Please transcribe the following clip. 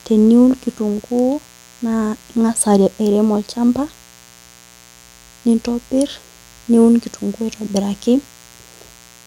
teniun kitunguu naa ingas airem olchamba, nintobir niun kitunguu aitobiraki